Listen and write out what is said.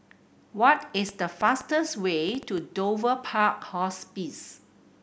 what is the fastest way to Dover Park Hospice